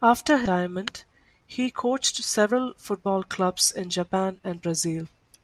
After his retirement, he coached several football clubs in Japan and Brazil.